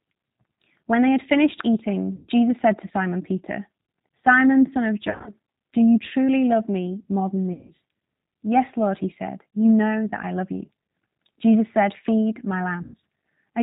When they had finished eating, Jesus said to Simon Peter, Simon, son of John, do you truly love me more than these? Yes, Lord, he said, you know that I love you. Jesus said, Feed my lambs.